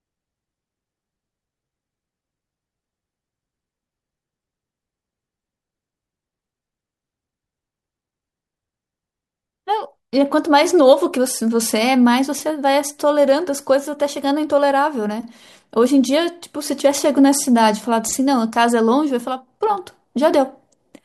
Não, E é quanto mais novo que você você é, mais você vai se tolerando as coisas até chegar no intolerável, né? Hoje em dia, tipo, se eu tivesse chego nessa cidade e falado assim, não, a casa é longe, eu ia falar, pronto, já deu.